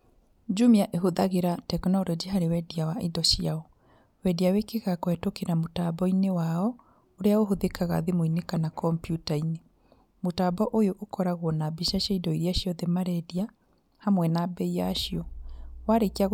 Jumia ĩhũthagĩra tekinoronjĩ harĩ wendia wa indo ciao. Wendia wĩkĩkaga kũhĩtũkĩra mũtambo-inĩ wao, ũrĩa ũhũthĩkaga thimũ-inĩ kana kompiuta-inĩ. Mũtambo ũyũ ũkoragwo na mbica cia indo iria ciothe marendia hamwe na mbei yacio, warĩkia